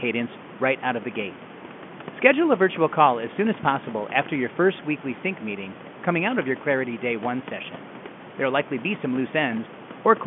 cadence right out of the gate. Schedule a virtual call as soon as possible after your first weekly sync meeting coming out of your Clarity Day 1 session. There will likely be some loose ends or